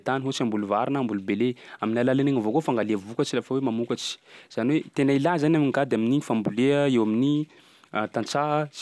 tany ohatsy hamboly vary na hamboly bele, amin'ny alalan'igny avao koa fangalia vokatsy lafa hoe mamokatsy. Zany hoe tena ilà zany angady amin'ny fambolea eo amin'ny tantsaha